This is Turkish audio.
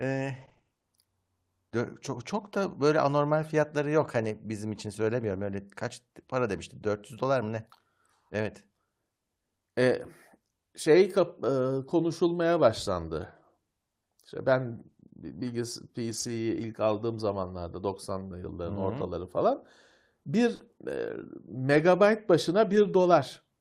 Ee, çok çok da böyle anormal fiyatları yok hani bizim için söylemiyorum öyle kaç para demişti 400 dolar mı ne? Evet. E, şey kap, e, konuşulmaya başlandı. İşte ben bilgis PC'yi ilk aldığım zamanlarda 90'lı yılların Hı-hı. ortaları falan bir e, megabayt başına bir dolar